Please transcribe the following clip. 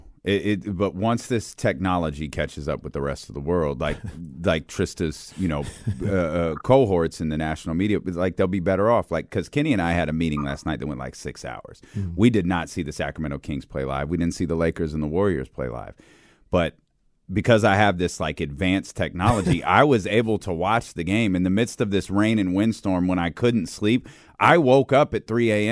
It, it, but once this technology catches up with the rest of the world, like like Trista's, you know, uh, uh, cohorts in the national media, like they'll be better off. Like because Kenny and I had a meeting last night that went like six hours. Mm. We did not see the Sacramento Kings play live. We didn't see the Lakers and the Warriors play live. But because I have this like advanced technology, I was able to watch the game in the midst of this rain and windstorm when I couldn't sleep. I woke up at 3 a.m.